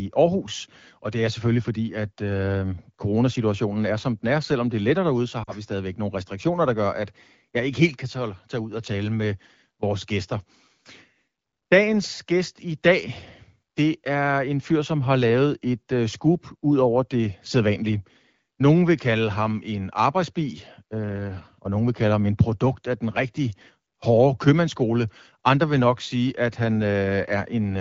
Aarhus, og det er selvfølgelig fordi, at øh, coronasituationen er som den er. Selvom det er lettere derude, så har vi stadigvæk nogle restriktioner, der gør, at jeg ikke helt kan tage ud og tale med vores gæster. Dagens gæst i dag, det er en fyr, som har lavet et øh, scoop ud over det sædvanlige. Nogen vil kalde ham en arbejdsbi, øh, og nogen vil kalde ham en produkt af den rigtige hårde købmandsskole. Andre vil nok sige, at han øh, er en